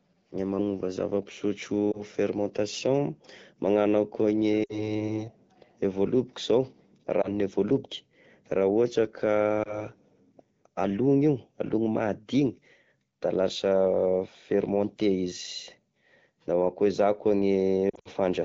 E magnova zava-pisotro fermentation magnano akogne voaloboky zao ranony e voaloboky raha ohatra ka alogna io, alogna mahadigny da lasa fermente izy, da gna akô iza koa gne vafandra,